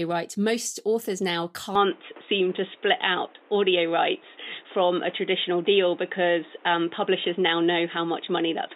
rights. Most authors now can't seem to split out audio rights from a traditional deal because um, publishers now know how much money that's